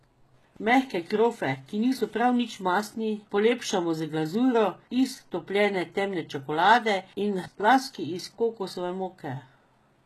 Mehke krofe, ki niso prav nič mastni, polepšamo z glazuro iz topljene temne čokolade in laski iz kokosove moke.